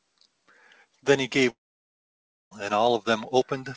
Then he gave and all of them opened